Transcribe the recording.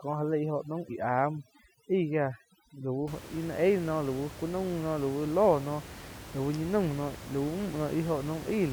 kó já lei ih óho naum íh aíh aih giá lau ih nain éih náh lau ku naum no, lau lóh noh, lau ñi naum noh, lau müu no íh óho naum aíh